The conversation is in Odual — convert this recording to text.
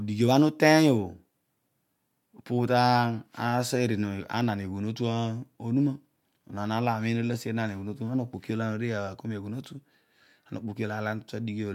odighi obho ana uteeny obho pebho ta aseeri meeghun onuma, okpoki olo ana oru dio anko meeghunotu, ana okpoki olo aar olo ana tatue adighi